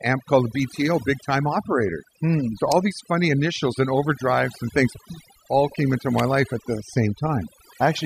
amp called the BTO, Big Time Operator. Hmm. So all these funny initials and overdrives and things all came into my life at the same time. I actually